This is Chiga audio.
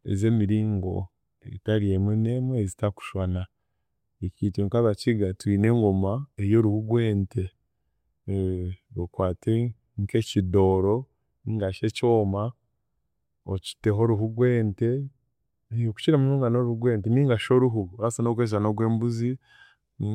ez’emiringo atari emwen'emwe ezitakushwana, i- itwe nk’Abakiga twine engoma ey’oruhu gw'ente okwate nk'ekidooro ningashi ekyoma okiteho oruhu gw'ente, okukira munonga n’oruhu gw'ente ningashi oruhu orabaasa n'okukozesa n’ogw'embuzi